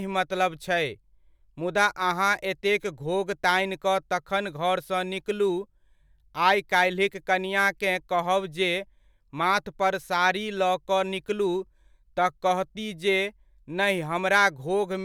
मतलब छै, मुदा अहाँ एतेक घोघ तानि कऽ तखन घरसँ निकलू, आइ काल्हिक कनिआँकेँ कहब जे माथ पर साड़ी लऽ कऽ निकलू तऽ कहतीह जे नहि हमरा घोघमे